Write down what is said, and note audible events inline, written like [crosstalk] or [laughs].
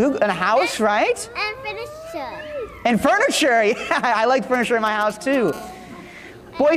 and a house, right? And furniture. [laughs] Yeah, I like furniture in my house too. Boys